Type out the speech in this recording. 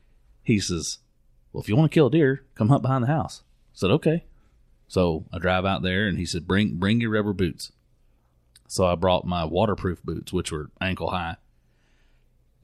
he says, "Well, if you want to kill a deer, come hunt behind the house." I said, "Okay." So I drive out there, and he said, "Bring bring your rubber boots." So I brought my waterproof boots, which were ankle high.